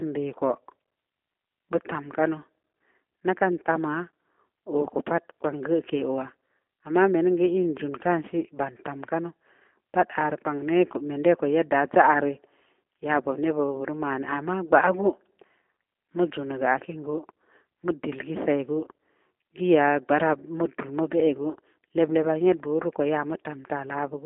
bikko bə tam kannu na kan lamma ɔku pat gban gul kəay wa'a ama mənenga ii njun kanshi bantam kannu pat aru kpan nəku mando ku yadda a chə rəa yaboa nə boaboa numa amma ngba gue mujan gue a kiin gue mu dəlkə sai gue gi ya'a mbara mutar mu pə gue leb-leba yən buru kwa ya labu